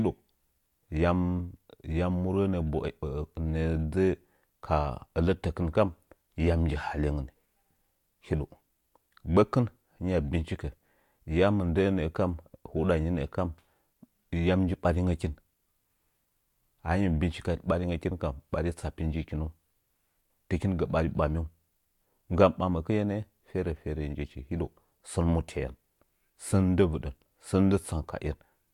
Hiɗou yam yam ɨnzəə nə’ə dzə’ə la ələtɨtəkɨn kam, yam nji halengən yam nji halengən. Gbəkkɨn, hɨnya binchikə, yam mɨndəə nə’ə tuɗanyi kam, yam nji baringənkin? A hɨnyi mɨ binchikə baringəkin bari tsappoi nji kinuu, tɨkin gɨ ɓari ɓamiu nggam ɓaməkɨ’e nə’ə ferə ferə njichi. Sən mutyayan sən ndɨvɨɗən, sən ndɨ tsanka ‘en.